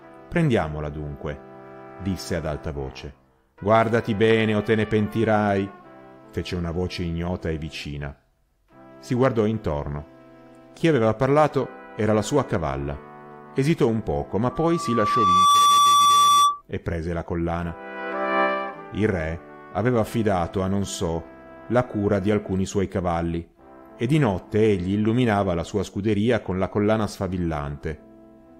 Prendiamola dunque, disse ad alta voce. Guardati bene o te ne pentirai, fece una voce ignota e vicina. Si guardò intorno. Chi aveva parlato era la sua cavalla. Esitò un poco, ma poi si lasciò vincere dal desiderio e prese la collana. Il re aveva affidato a non so la cura di alcuni suoi cavalli e di notte egli illuminava la sua scuderia con la collana sfavillante.